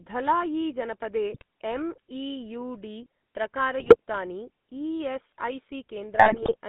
धलायी जनपदे एम्.ई.यू.डी. प्रकारयुक्तानि ई.एस्.ऐ.सी.केन्द्राणि